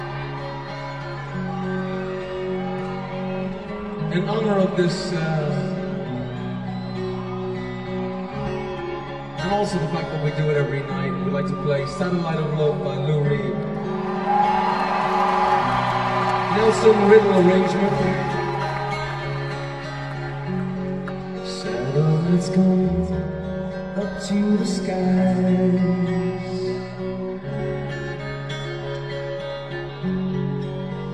In honor of this uh, also the fact that we do it every night. We like to play Satellite of Love by Lou Reed. Nelson Riddle arrangement. Satellites going up to the skies.